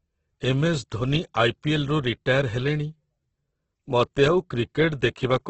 MS. Dhoni IPL. ରୁ retire ହେଲେଣି, ମତେ ଆଉ କ୍ରିକେଟ୍ ଦେଖିବାକୁ